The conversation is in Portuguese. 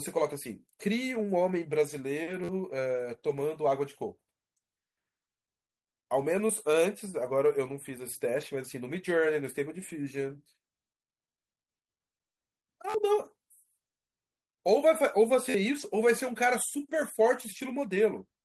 você coloca assim: crie um homem brasileiro é, tomando água de coco. Ao menos antes, agora eu não fiz esse teste, mas assim, no Midjourney, no Stable Diffusion. Ah, não. Ou vai, fa- ou vai ser isso, ou vai ser um cara super forte, estilo modelo.